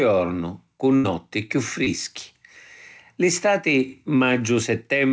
jornu, cu notti chiù frischi. Li stati (maggiu-settembri)